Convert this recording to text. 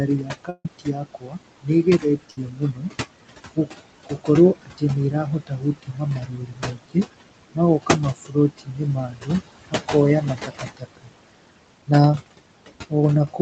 ya kaũntĩ yakwa nĩ ĩgeretie mũno gũkorwo atĩ nĩ ĩrahota gũtũma marori maingĩ magoka maburoti-inĩ ma andũ, makoya matakataka. Na ona